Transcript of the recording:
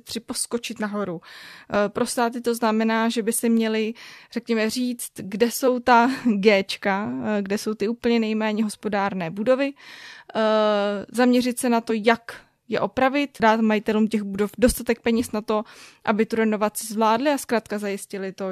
poskočit nahoru. Eh, pro státy to znamená, že by se měli, řekněme, říct, kde jsou ta G, eh, kde jsou ty úplně nejméně hospodárné budovy, eh, zaměřit se na to, jak je opravit, dát majitelům těch budov dostatek peněz na to, aby tu renovaci zvládli a zkrátka zajistili to,